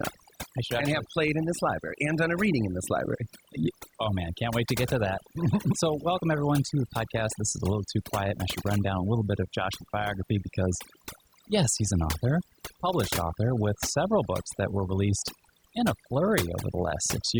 I should actually, and have played in this library and done a reading in this library. Yeah. Oh man, can't wait to get to that. so, welcome everyone to the podcast. This is a little too quiet, and I should run down a little bit of Josh's biography because, yes, he's an author, published author, with several books that were released in a flurry over the last six